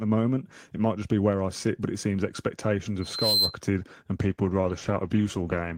the moment. It might just be where I sit, but it seems expectations have skyrocketed and people would rather shout abuse all game